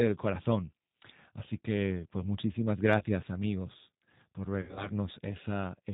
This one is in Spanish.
el corazón. Así que, pues muchísimas gracias amigos por regalarnos esa,